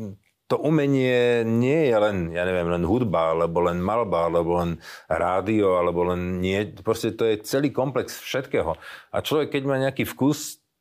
to umenie nie je len, ja neviem, len hudba, alebo len malba, alebo len rádio, alebo len nie, proste to je celý komplex všetkého. A človek, keď má nejaký vkus,